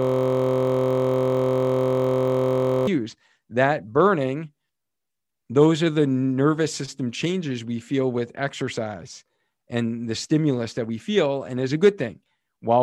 used. That burning, those are the nervous system changes we feel with exercise and the stimulus that we feel and is a good thing while